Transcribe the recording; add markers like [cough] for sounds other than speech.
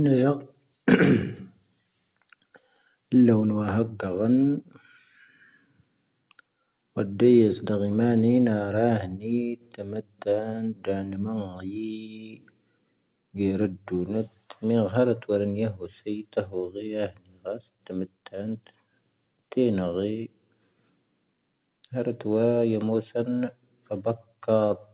ⵢⴰⴳ. [noise] ⵍoⵓⵏ ⵡⴰ ⵀⴰⵇⵇⴰ ⵡⴰⵏ. ⵡⴰⴷⴷⴻⵢⴰⵙ ⴷⴰⵇⵉⵎⴰⵏⵉⵏⴰ ⵔⴰⵀⵏⵉ. ⵜⴰⵎⴰⴷⴷⴰⵏ ⴷⴰⵏ ⵎⴰⵇ'ⵉ. ⴳⵉⵢ ⵔⴰⴷⴷⵓⵏⴰⵜ. ⵎⵉⵢⴰⵀⴰⵔⴰⵜ ⵡⴰⵔⵉⵏ ⵢⴰⵀⵓⵙⴻⵢ. ⵜⴰⵀⵡ ⴳⵀⵉⴰⵀⵉⵏ ⵍⴰⵙ ⵜⴰⵎⴰⴷⴷⴰⵏ. ⵜⵉⵏⴰ ⴳⵀⵉ. ⵀⴰⵔⴰⵜ ⵡⴰ ⵢⴻⵎoⵓⵙⴰⵏ. ⴰⴱⴰⴽⴰⵜ ⴰⴱⴰⴽⴰⵜ.